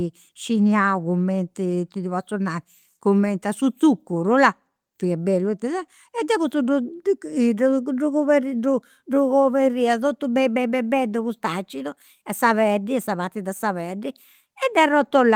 sciniau cumenti, ita ti potzu nai, cumenti a su tzuccuru, fiat bellu tesinanta, e deu cuddu ddu ddu coberria totu beni beni beni beni de cust'acidu a sa peddi a sa parti de sa peddi e dd'arrotolà